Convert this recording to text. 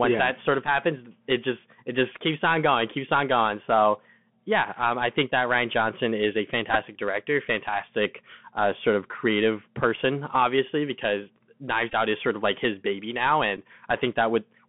once yeah. that sort of happens, it just it just keeps on going, keeps on going. So yeah, um, I think that Rian Johnson is a fantastic director, fantastic uh, sort of creative person, obviously, because Knives Out is sort of like his baby now, and I think that with